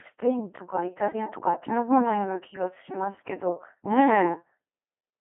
スペインとかイタリアとかあっちの方のような気がしますけど、ねえ。